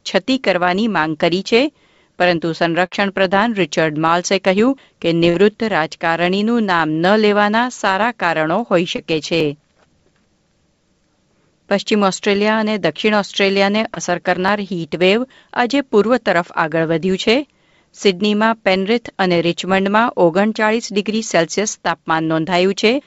છતી કરવાની માંગ કરી છે પરંતુ સંરક્ષણ પ્રધાન રિચર્ડ માલ્સે કહ્યું કે નિવૃત્ત રાજકારણીનું નામ ન લેવાના સારા કારણો હોઈ શકે છે પશ્ચિમ ઓસ્ટ્રેલિયા અને દક્ષિણ ઓસ્ટ્રેલિયાને અસર કરનાર હીટવેવ આજે પૂર્વ તરફ આગળ વધ્યું છે સિડનીમાં પેનરિથ અને રિચમન્ડમાં ઓગણચાળીસ ડિગ્રી સેલ્સિયસ તાપમાન નોંધાયું છે